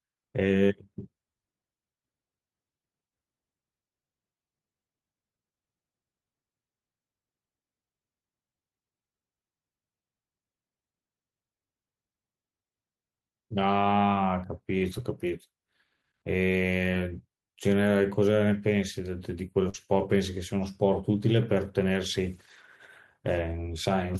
Eh, ah, capito, capito. E ce ne- cosa ne pensi de- de- di, quello sport? Pensi che sia uno sport utile per tenersi eh, sai, in